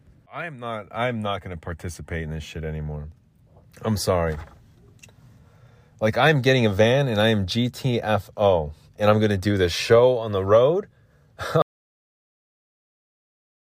I am not I'm not going to participate in this shit anymore. I'm sorry. Like I'm getting a van and I am GTFO and I'm going to do this show on the road. I'll